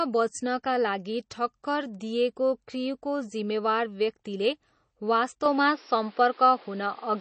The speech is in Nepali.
बच्नका लागि, ठक्कर दिइएको क्र्यूको जिम्मेवार व्यक्तिले वास्तवमा सम्पर्क हुनअघि